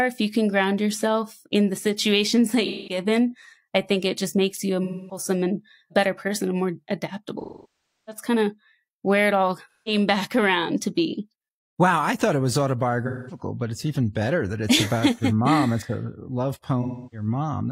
if you can ground yourself in the situations that given. I think it just makes you a wholesome and better person, a more adaptable kind of where it all came back around to be. Wow, I thought it was autobiographical, but it's even better that it's about your mom. It's a love poem mom.